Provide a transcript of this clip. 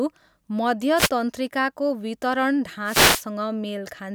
मध्य तन्त्रिकाको वितरण ढाँचासँग मेल